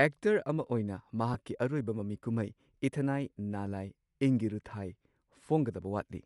Actor ꯑꯃ ꯑꯣꯏꯅ ꯃꯍꯥꯛꯀꯤ ꯑꯔꯣꯏꯕꯃꯃꯤ ꯀꯨꯝꯍꯩ ꯏꯊꯅꯥꯏ ꯅꯥꯂꯥꯏ ꯑꯦꯡꯒꯤꯔꯨꯊꯥꯏ ꯐꯣꯡꯒꯗꯕ ꯋꯥꯠꯂꯤ꯫